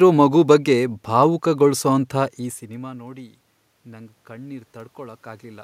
ಮಗು ಬಗ್ಗೆ ಭಾವುಕಗೊಳ್ಸೋಂಥ ಆ ಸಿನ್ಮಾ ನೋಡಿ ನಂಗ್ ಕಣ್ಣೀರ್ ತಡ್ಕೊಳಕ್ಕಾಗ್ಲಿಲ್ಲ.